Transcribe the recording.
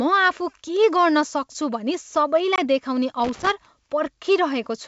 म आफू के गर्न सक्छु भनी सबैलाई देखाउने अवसर पर्खिरहेको छु।